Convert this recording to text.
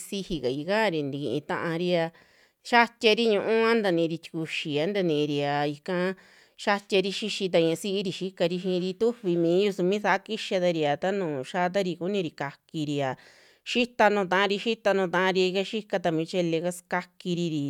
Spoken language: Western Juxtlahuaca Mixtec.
siji kai kaari tikiin taari aa xiaatiri yiun aa ntaniiri tikuxi, aa ntaniiri ya ika xiatiari xixi ta ñaa siiri xikari xiiri tufi miyu su mi saa kixaa taria, taa nuu xiaatari kuniri kakiri a xitaa nuu taari, xita nu taari a xikata mi cheleka sikakiri